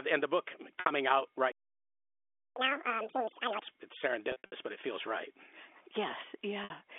and the book coming out right now um, seems I don't know it's it's serendipitous, but it feels right. Yes, yeah.